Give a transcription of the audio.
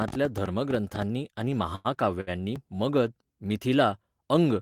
धर्मग्रंथांनी आनी महाकाव्यांनी मगध, मिथिला, अंग